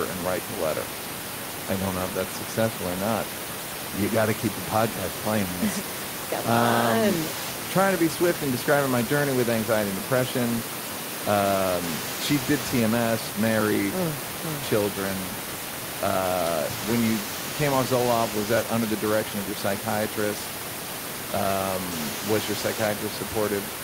and write the letter. I don't know if that's successful or not. You got to keep the podcast playing, miss. Come um, on. Trying to be swift in describing my journey with anxiety and depression. Um, she did TMS, married, mm, mm. children. Uh, when you came off Zoloft, was that under the direction of your psychiatrist? Um, was your psychiatrist supportive